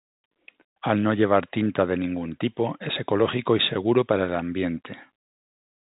Al no llevar tinta de ningún tipo es ecológico y seguro para el ambiente.